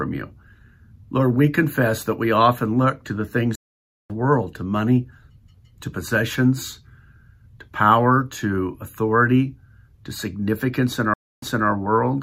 from you? Lord, we confess that we often look to the things world, to money, to possessions, to power, to authority, to significance in our world,